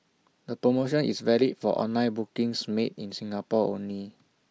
the promotion is valid for online bookings made in Singapore only